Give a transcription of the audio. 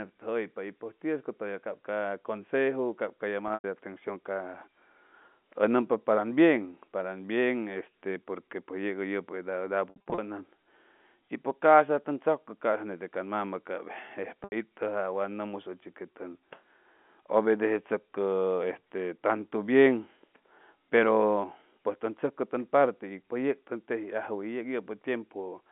nʉctʉjʉhʉypa y pues y tiuscʉtʉya capca cʉnseju cap ca llamada de atencion ca ʉ nʉmpa para ʉn bien para ʉn bien este porque pues yeg ʉ yʉpʉ edad ʉ apupʉnam y pues ca'sa tʉn tzʉcʉ ca'sa nete can mama jejpa itʉ wa nʉmmusʉ ʉchi que tʉn ʉbedecechʉcʉ este tantu bien pero pʉj tʉn tzʉcʉ tʉn parte y pues yeg tʉn tejiajwʉ y yeg yʉpʉ tiempu